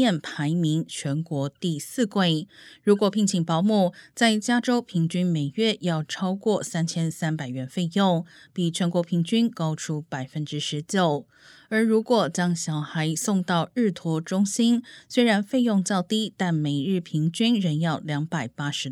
面排名全国第四位。如果聘请保姆，在加州平均每月要超过三千三百元费用，比全国平均高出百分之十九。而如果将小孩送到日托中心，虽然费用较低，但每日平均仍要两百八十